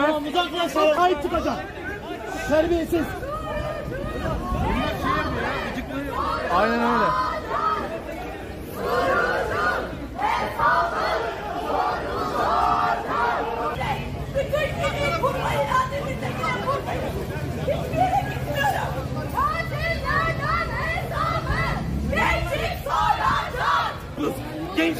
Tamam, uzaklaşalım. Kayıt çıkacak. Terbiyesiz. Şey Aynen öyle.